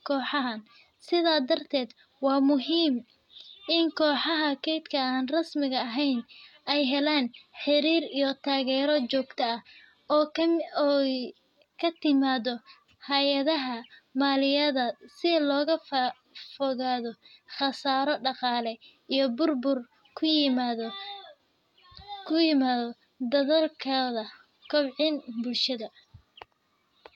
kooxahan. Sidaas darteed, waa muhiim in kooxaha kaydka aan rasmi ahayn ay helaan xiriir iyo taageero joogto ah oo ka timaadda hay'adaha maaliyadeed si looga fogaado khasaaro dhaqaale iyo burbur ku yimaada dadaalkooda kobcin bulsho.